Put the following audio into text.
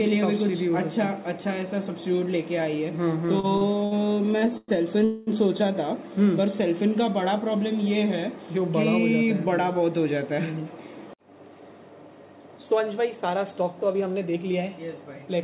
के लिए भी कुछ अच्छा अच्छा ऐसा सब्सिट्यूट लेके आई है हाँ, हाँ, तो हाँ। मैं सेल्फिन सोचा था हम्म। पर सेल्फिन का बड़ा प्रॉब्लम ये है कि बड़ा, बड़ा बहुत हो जाता है हम्म। सो अंश भाई सारा स्टॉक तो अभी हमने देख लिया है yes,